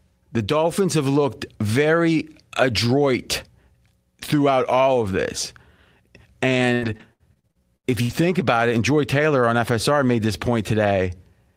the Dolphins have looked very adroit throughout all of this. And if you think about it, and Joy Taylor on FSR made this point today,